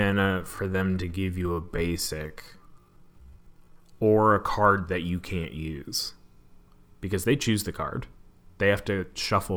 mana for them to give you a basic or a card that you can't use because they choose the card. They have to shuffle